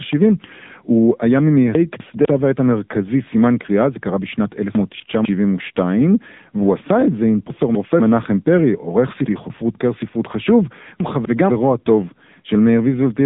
ה-70, הוא היה ממייסדי כתב העת המרכזי סימן קריאה, זה קרה בשנת 1972, והוא עשה את זה עם פרופסור מנחם פרי, עורך ספרותי, חוקר ספרות חשוב, וגם חברו הטוב. של מאיר ויזלטיר.